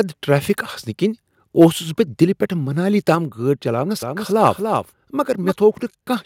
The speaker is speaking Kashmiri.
ٹریفک آسنہٕ کنۍ اوسس بہٕ دلہ پیٹھ منالی تام گٲڑۍ چلاونس خلاف، مگر مےٚ تھووکھ نہٕ کانہہ